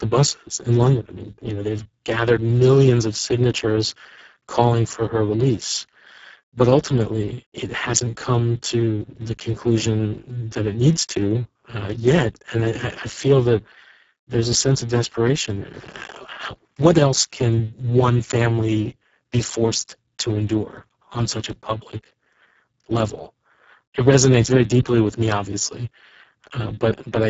the buses in London. I mean, you know, they've gathered millions of signatures calling for her release. But ultimately, it hasn't come to the conclusion that it needs to uh, yet. And I, I, feel that there's a sense of desperation there. Uh, how, what else can one family be forced to endure on such a public level? It resonates very deeply with me, obviously. Uh, but but I